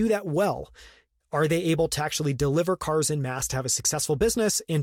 that well are they able to actually deliver cars in mass to have a successful business and